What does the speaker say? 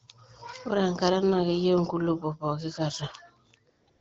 ore enkare naa keyiu inkulopok pooki kata